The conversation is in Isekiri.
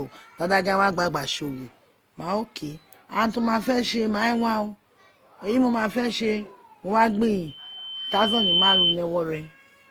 da da gin aghan wa gba gba tse owo aghan to wa fe tse mai elwa o eyi mo ma fe tse mo wa gba thousand naira ni ewo re